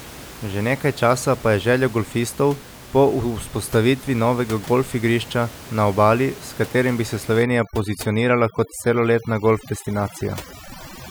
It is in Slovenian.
Že nekaj časa pa je želja golfistov po vzpostavitvi novega golf igrišča na Obali, s katerim bi se Slovenija pozicionirala kot celoletna golf destinacija.